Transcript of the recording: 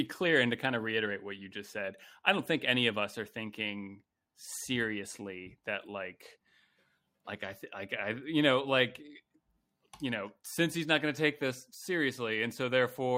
clear and to kind of reiterate what you just said, I don't think any of us are thinking seriously that like, like I th- like I you know like you know Cincy's not going to take this seriously, and so therefore